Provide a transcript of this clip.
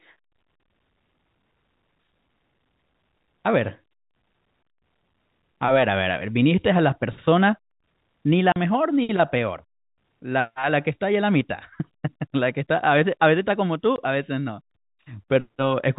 A ver, a ver, a ver, a ver. Viniste a las personas, ni la mejor ni la peor. La, a la que está ahí en la mitad. La que está, a veces, a veces está como tú, a veces no. Pero